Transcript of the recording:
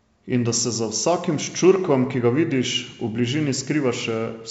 In da se za vsakim ščurkom, ki ga vidiš, v bližini skriva še